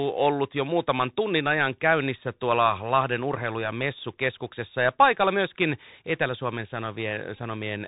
ollut jo muutaman tunnin ajan käynnissä tuolla Lahden urheilu- ja messukeskuksessa ja paikalla myöskin Etelä-Suomen sanomien, sanomien